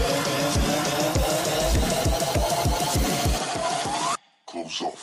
Clothes off,